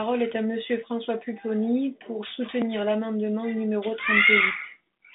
parole est à Monsieur François Pupponi, pour soutenir l’amendement numéro trente-huit.